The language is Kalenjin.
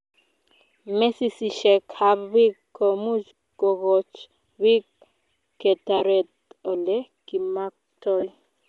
mesisiishek ab piik ko much kokoch piik ketaret ole kimaktoi